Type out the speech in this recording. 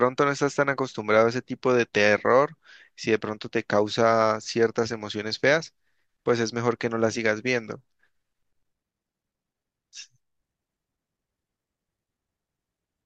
pronto no estás tan acostumbrado a ese tipo de terror, si de pronto te causa ciertas emociones feas, pues es mejor que no las sigas viendo.